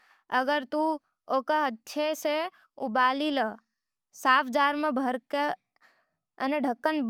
अगर तू उका अच्छे से उबाल के, साफ जार में भरके अने ढक्कन